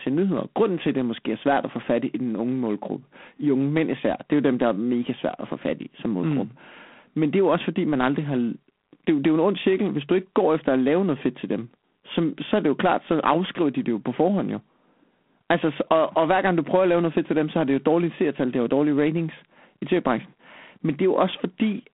ser nyheder. Grunden til, at det måske er svært at få fat i den unge målgruppe, i unge mænd især, det er jo dem, der er mega svært at få fat i som målgruppe. Mm. Men det er jo også, fordi man aldrig har... Det er, jo, det er jo en ond cirkel. Hvis du ikke går efter at lave noget fedt til dem, så, så er det jo klart, så afskriver de det jo på forhånd jo. Altså, og, og hver gang du prøver at lave noget fedt til dem, så har det jo dårlige seertal, det er jo dårlige ratings i tv-branchen. Men det er jo også fordi,